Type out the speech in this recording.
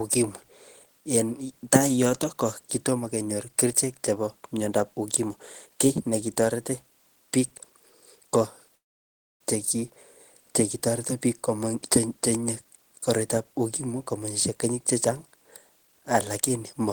ukimwi yetai yoto kokitomo kopit kerichek chepo miondab ukimwi kit nekitoreti biik komeny keny cheinye koroitab ukimwi komeny kenyishek chechang alakini